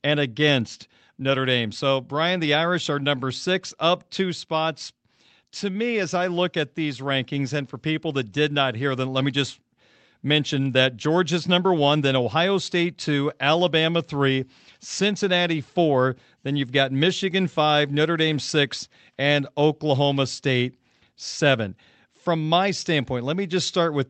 and against Notre Dame. So, Brian, the Irish are number six, up two spots. To me, as I look at these rankings, and for people that did not hear them, let me just mention that Georgia's number one, then Ohio State two, Alabama three, Cincinnati four, then you've got Michigan five, Notre Dame six, and Oklahoma State seven. From my standpoint, let me just start with